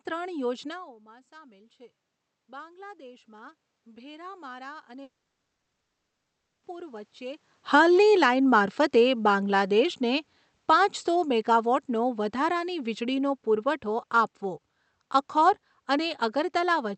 ત્રણ યોજનાઓમાં સામેલ છે, બાંગ્લાદેશમાં ભેરામારા અને વચ્ચે હાલની લાઇન મારફતે બાંગ્લાદેશને પાંચસો મેગાવોટનો વધારાની વીજળીનો પુરવઠો આપવો, અખૌર અને અગરતલા